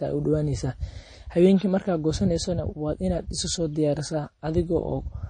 hawenki markaad gosaneysana waa ina isa so diyarisaa, adhiga oo